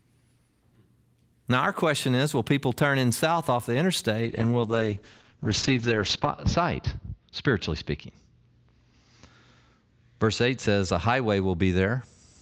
Now, our question is will people turn in south off the interstate and will they receive their spot, sight, spiritually speaking? Verse 8 says, A highway will be there